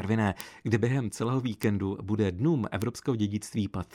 Karviné, kde během celého víkendu bude dnům evropského dědictví patřit